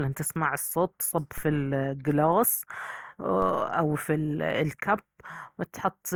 لين تسمع الصوت تصب في القلاص او في الكب وتحط